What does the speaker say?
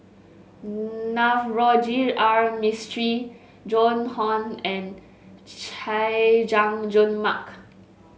Navroji R Mistri Joan Hon and Chay Jung Jun Mark